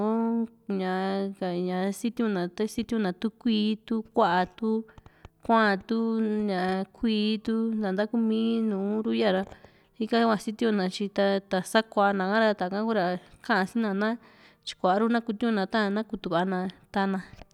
nùù ña ka´ña sitiuna ta sitiuna tu kuíí tu ku´a, tu kua´n, tu ña tu kuíí, tu nta´nta kumi nùù ru yaa´ra ika hua sitiuna tyi ta tá´a sakuana a´ra kura ka´an sina na tyikuaru na kutiuna tava na kutuva na táa na.